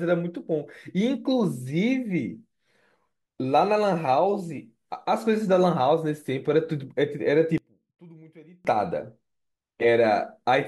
era muito bom. E inclusive, lá na Lan House, a- as coisas da Lan House nesse tempo era tudo, era era, tipo, tudo muito editada. Era, aí